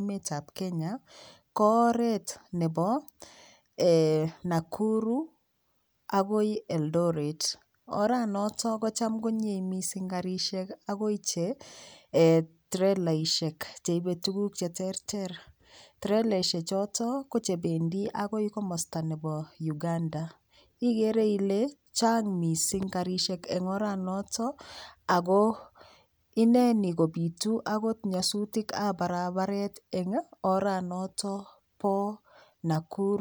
emetab Kenya ko oret nebo Nakuru akoi Eldoret oranoto kocham konyie mising' karishek akoi che trelaishek cheibei tukuk cheterter treleshe choto ko chebendi akoi komosta nebo uganda igere ile chang' mising karishek eng' oranoto ako ineni kobitu akot nyosutikab barabaret eng' oranoto bo Nakuru